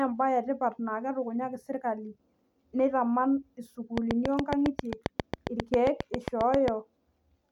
embae etipata naa ketukunyaki sirkali neitaman isukuulini nkajijik onkangitie irkeek eishooyo